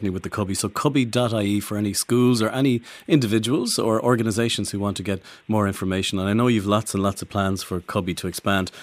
with the Cubbie. So, cubbie.ie for any schools or any individuals or organisations who want to get more information. And I know you've lots and lots of plans for Cubbie to expand